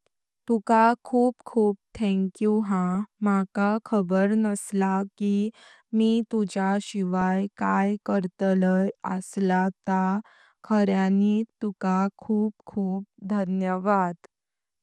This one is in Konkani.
तुक खूप खूपा थँक यू हा मका खबर न्हसला कि मी तुज्या शिवाय काय करतलाय असला ता खऱयानित तुक खूप खूप धन्यवाद।